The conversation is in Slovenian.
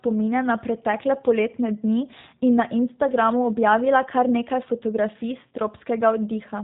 spomine na pretekle poletne dni in na Instagramu objavila kar nekaj fotografij s tropskega oddiha.